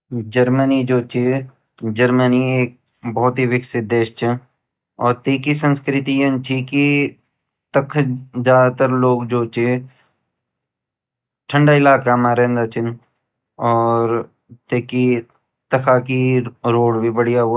जर्मनी जो ची, जर्मनी एक भोत ही विकसित देश ची और तेकी संस्कृति यन ची की ताख ज़यादा तर लोग जु छिन ठंडा इलाका मा रंदा छिन और ताखे रोड भी बढ़िया